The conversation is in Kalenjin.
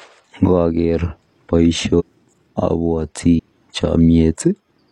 Igoker boishoni ibwotii chomiet